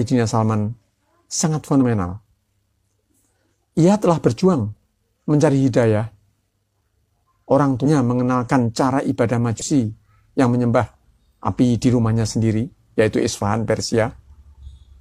Sayyidina Salman sangat fenomenal. Ia telah berjuang mencari hidayah. Orang tuanya mengenalkan cara ibadah majusi yang menyembah api di rumahnya sendiri, yaitu Isfahan, Persia.